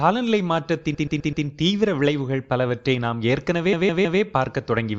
காலநிலை மாற்றத்தின் தீவிர விளைவுகள் பலவற்றை நாம் ஏற்கனவே பார்க்க